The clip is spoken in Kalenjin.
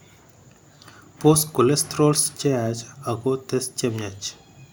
Boose cholestorols cheyaach ako tes chemiach